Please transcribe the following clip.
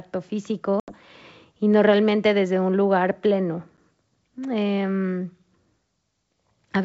físico y no realmente desde un lugar pleno. Em, a